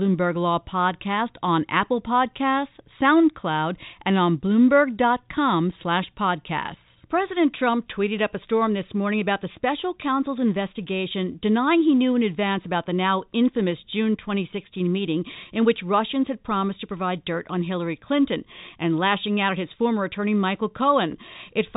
Bloomberg Law Podcast on Apple Podcasts, SoundCloud, and on Bloomberg.com/podcasts. President Trump tweeted up a storm this morning about the special counsel's investigation, denying he knew in advance about the now infamous June 2016 meeting in which Russians had promised to provide dirt on Hillary Clinton, and lashing out at his former attorney Michael Cohen. It